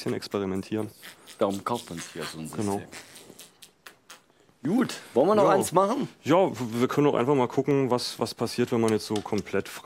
bisschen experimentieren. Darum kauft man sich ja so ein genau. System. Genau. Gut, wollen wir noch ja. eins machen? Ja, wir können auch einfach mal gucken, was, was passiert, wenn man jetzt so komplett frei